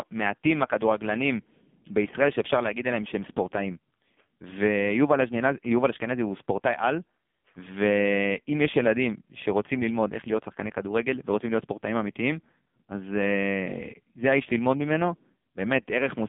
שמעטים הכדורגלנים בישראל שאפשר להגיד עליהם שהם ספורטאים. ויובל אשכנזי הוא ספורטאי על, ואם יש ילדים שרוצים ללמוד איך להיות שחקני כדורגל ורוצים להיות ספורטאים אמיתיים, אז uh, זה האיש ללמוד ממנו. באמת, ערך